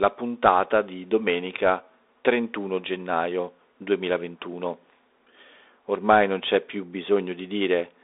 la puntata di domenica 31 gennaio 2021. Ormai non c'è più bisogno di dire